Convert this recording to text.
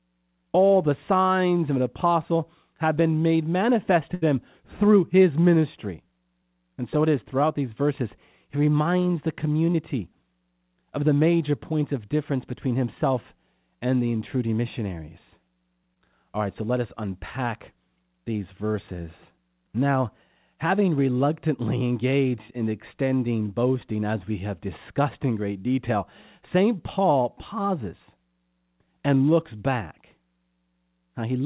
All the signs of an apostle have been made manifest to them through his ministry. And so it is throughout these verses, he reminds the community of the major points of difference between himself and the intruding missionaries. All right, so let us unpack these verses. Now, Having reluctantly engaged in extending boasting, as we have discussed in great detail, St. Paul pauses and looks back. Now he